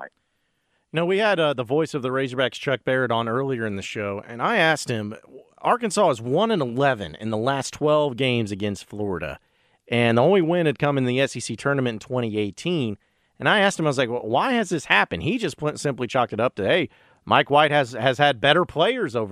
No, we had uh, the voice of the Razorbacks, Chuck Barrett, on earlier in the show, and I asked him. Arkansas is one and eleven in the last twelve games against Florida, and the only win had come in the SEC tournament in 2018. And I asked him, I was like, well, "Why has this happened?" He just simply chalked it up to, "Hey, Mike White has has had better players over